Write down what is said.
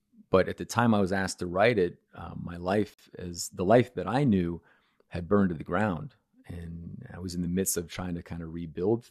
But at the time I was asked to write it, um, my life as the life that I knew had burned to the ground, and I was in the midst of trying to kind of rebuild